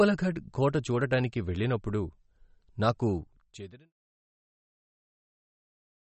కుంభల్ఘఢ్ కోట చూడడానికి వెళ్ళినప్పుడు, నాకు చెదిరిన కలల భూమి మీద నడుస్తున్నట్టు అనిపించింది.